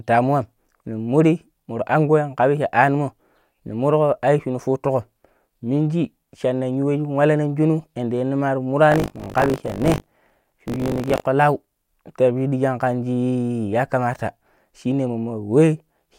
damuwan nin muri mur anguwai n kabi sha animo ni murgo i shunu futugo minji shanan yu wa shin wall nin shunu yanda shanar murani mun kabi sha ne shje ni sheeko lau ta pidiji kanji yakamata shi ne momo wai